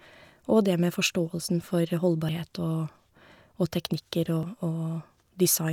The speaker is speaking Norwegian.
Og det med forståelsen for holdbarhet og og teknikker og og design,